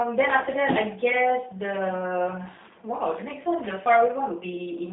then after that I guess the !wow! the next one the faraway one would be